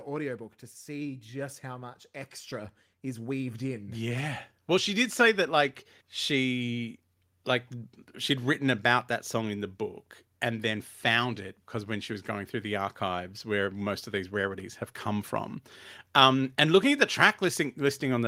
the audiobook, to see just how much extra is weaved in. Yeah. Well, she did say that like she like she'd written about that song in the book and then found it because when she was going through the archives where most of these rarities have come from um, and looking at the track listing listing on the